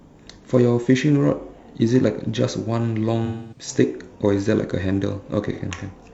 for your fishing rod is it like just one long stick or is there like a handle okay can can